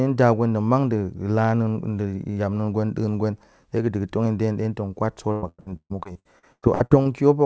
nda gwen tong man ɗe la na̱a̱n yam na̱a̱ gwen da̱a̱n gwen ɗe ga̱ ɗe tong yi nɗa̱ hen, ɗe ɗe tong kwat sol makaratamu koyi, to a tong tiop hok